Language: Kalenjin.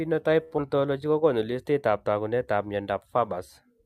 phenotype ontology kokoonu listiitab taakunetaab myondap Farber's